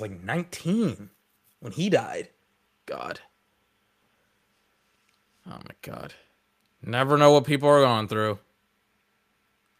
like 19 when he died. God. Oh my God. Never know what people are going through.